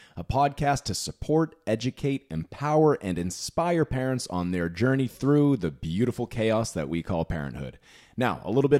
a podcast to support, educate, empower, and inspire parents on their journey through the beautiful chaos that we call parenthood. Now, a little bit